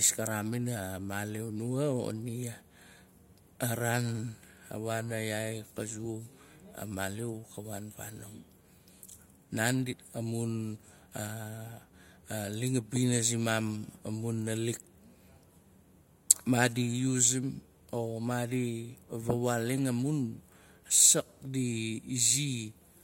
nis ka raamin a maliu, nua o nia. A raan a wana yaai ka zu. a maliu ka waan fanong. Naan aling abina simaam amun nalik. maadi usim o maadi vawaaling amun sak di izi.